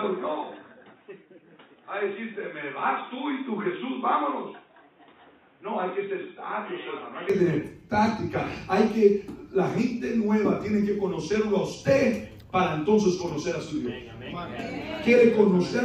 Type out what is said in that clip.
por no. A decirte, me vas tú y tu Jesús, vámonos. No, hay que ser sabios, hermano, hay que tener táctica, hay que, la gente nueva tiene que conocerlo a usted para entonces conocer a su Dios. Quiere conocerlo